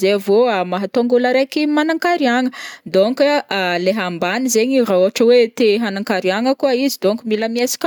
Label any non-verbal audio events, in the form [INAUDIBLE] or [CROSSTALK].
zay vao mahatonga ôlo araiky manan-kariagna, donc [HESITATION] leha ambany zaigny raha ohatra hoe te hanan-kariagna koa izy donc mila miezaka